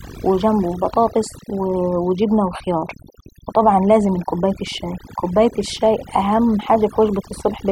وجنبه بطاطس وجبنة وخيار، وطبعا جنبه كوباية الشاي. كوباية الشاي اهم حاجة في وجبة الصبح